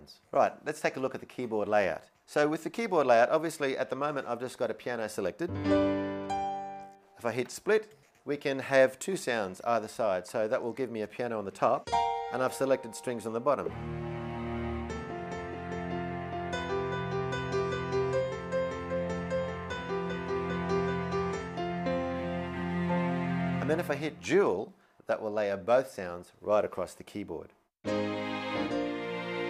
Right, let's take a look at the keyboard layout. So with the keyboard layout, obviously at the moment I've just got a piano selected. If I hit split, we can have two sounds either side. So that will give me a piano on the top and I've selected strings on the bottom. And then if I hit dual, that will layer both sounds right across the keyboard.